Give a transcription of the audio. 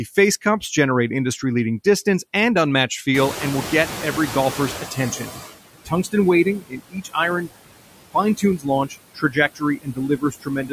face cups generate industry leading distance and unmatched feel and will get every golfer's attention. Tungsten weighting in each iron fine tunes launch, trajectory, and delivers tremendous